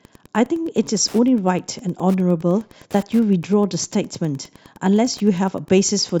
I think it is only right and honourable that you withdraw the statement unless you have a basis for